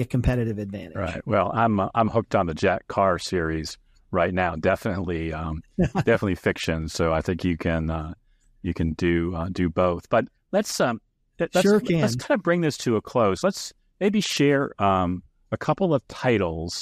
a competitive advantage. Right. Well, I'm uh, I'm hooked on the Jack Carr series right now. Definitely, um, definitely fiction. So I think you can uh, you can do uh, do both. But let's um, let's, sure can. let's kind of bring this to a close. Let's maybe share um, a couple of titles